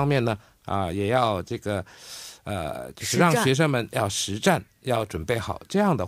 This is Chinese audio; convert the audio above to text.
面呢，啊，也要这个，呃，就是让学生们要实战，要准备好。这样的